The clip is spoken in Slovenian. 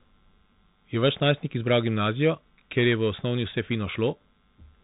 Je vaš najstnik izbral gimnazijo, ker je v osnovni vse fino šlo?